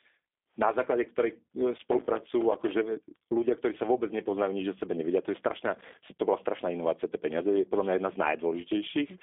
na základe ktorej e, spolupracujú akože ľudia, ktorí sa vôbec nepoznajú, nič o sebe nevedia. To, je strašná, to bola strašná inovácia, tie peniaze je podľa mňa jedna z najdôležitejších.